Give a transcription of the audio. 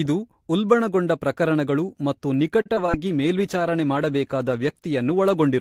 ಇದು ಉಲ್ಬಣಗೊಂಡ ಪ್ರಕರಣಗಳು ಮತ್ತು ನಿಕಟವಾಗಿ ಮೇಲ್ವಿಚಾರಣೆ ಮಾಡಬೇಕಾದ ವ್ಯಕ್ತಿಯನ್ನು ಒಳಗೊಂಡಿರುತ್ತದೆ.